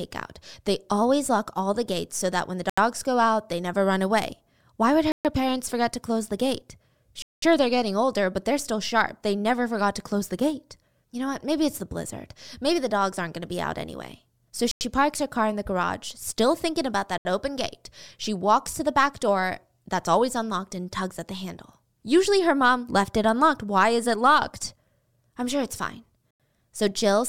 take out. They always lock all the gates so that when the dogs go out, they never run away. Why would her parents forget to close the gate? Sure, they're getting older, but they're still sharp. They never forgot to close the gate. You know what? Maybe it's the blizzard. Maybe the dogs aren't going to be out anyway. So she parks her car in the garage, still thinking about that open gate. She walks to the back door that's always unlocked and tugs at the handle. Usually her mom left it unlocked. Why is it locked? I'm sure it's fine. So Jill,